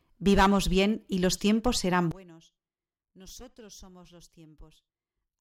vivamos bien y los tiempos serán buenos, nosotros somos los tiempos,